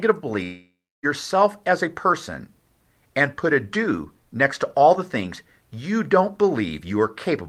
beliefs yourself as a person and put a do next to all the things you don't believe you are capable